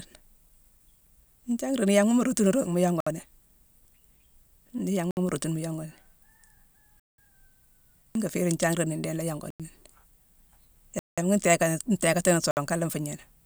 njanghrani, yanghma mu rootini dorong, mu yonguni. Ni yanghma mu rootini, mu yonguni. ngo féérine njanghrani ndéye nla yonguni. Yanghma ndéékani-ndéékatini song, nkala nfuu gnééné.